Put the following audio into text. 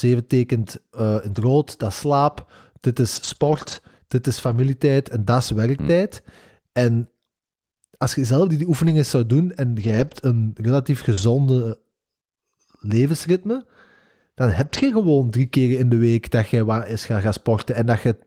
zeven tekent uh, in het rood, dat slaap, dit is sport, dit is familietijd en dat is werktijd. Hm. En als je zelf die oefeningen zou doen en je hebt een relatief gezonde levensritme dan heb je gewoon drie keer in de week dat je waar is gaan, gaan sporten en dat je een